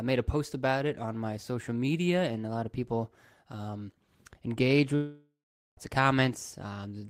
made a post about it on my social media, and a lot of people um, engaged with lots of comments. Um, the,